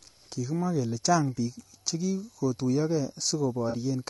Kikimwa kele chang bik chekikotuyokei siko borye